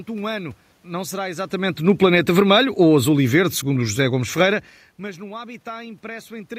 um ano. Não será exatamente no planeta vermelho, ou azul e verde, segundo José Gomes Ferreira, mas num habitat impresso em